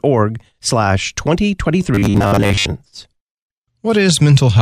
slash 2023 nominations. What is mental